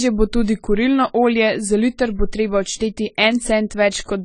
bo tudi kurilno olje, za liter bo treba odšteti en cent več kot